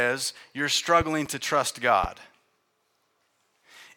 is you're struggling to trust God.